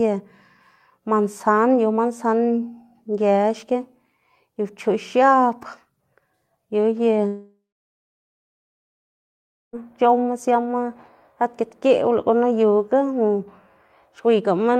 ye mansan yu mansan nge xki y pchoꞌx̱ab yu ye c̲h̲owma siama lad gidgeꞌw lëꞌ gunu yuga o xwiygama